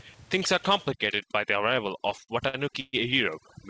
Things are complicated by the arrival of Watanuki Eijiro, Mitsuko's